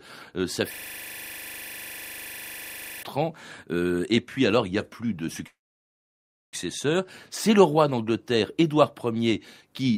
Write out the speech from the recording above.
sa fille, quatre ans. et puis alors, il n'y a plus de successeur. C'est le roi d'Angleterre, Édouard Ier, qui